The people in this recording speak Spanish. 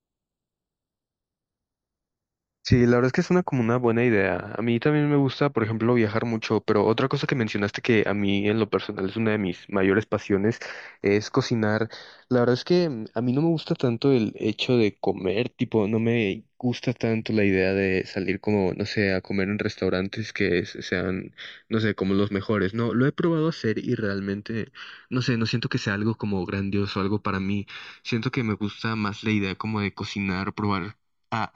Sí, la verdad es que es una como una buena idea. A mí también me gusta, por ejemplo, viajar mucho, pero otra cosa que mencionaste que a mí en lo personal es una de mis mayores pasiones es cocinar. La verdad es que mm, a mí no me gusta tanto el hecho de comer, tipo, no me gusta tanto la idea de salir como, no sé, a comer en restaurantes que se- sean, no sé, como los mejores. No, lo he probado a hacer y realmente, no sé, no siento que sea algo como grandioso, algo para mí. Siento que me gusta más la idea como de cocinar, probar a